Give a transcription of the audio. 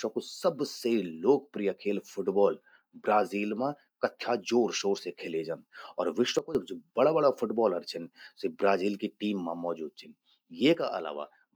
कु सबसे लोकप्रिय खेल, फुटबॉल ब्राजील मां कथ्या जोर शोर से खेल्ये जंद। और विश्व का ज्वो बड़ा बड़ा फुटबॉलर छिन, सि ब्राजील की टीम मां मौजूद छिन। येका अलावा